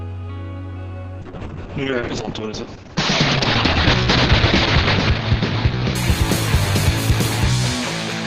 Nu ga ik pas antwoorden, hè.